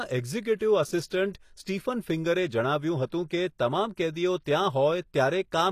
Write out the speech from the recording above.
executive assistant Stephen ફિંગરે જણાવ્યું હતું કે તમામ કેદીઓ ત્યાં હોય ત્યારે કામ